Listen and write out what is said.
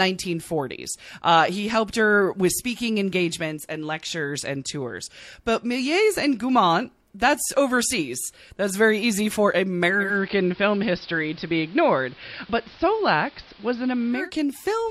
1940s. Uh, he helped her with speaking engagements and lectures and tours. But Méliès and Gaumont that's overseas. That's very easy for American film history to be ignored. But Solax was an American film